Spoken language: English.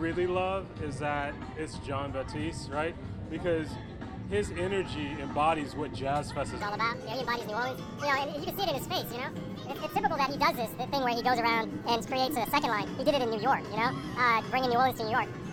really love is that it's Jon Batiste, right? Because his energy embodies what Jazz Fest is all about. You know, he embodies New Orleans, you know, and you can see it in his face, you know. It's, it's typical that he does this thing where he goes around and creates a second line. He did it in New York, you know, uh, bringing New Orleans to New York.